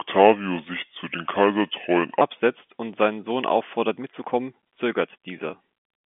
Octavio sich zu den Kaisertreuen absetzt und seinen Sohn auffordert mitzukommen, zögert dieser.